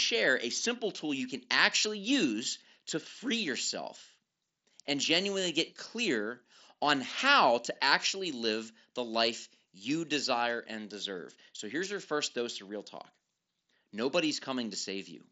share a simple tool you can actually use to free yourself and genuinely get clear on how to actually live the life you desire and deserve. So here's your first dose of real talk nobody's coming to save you.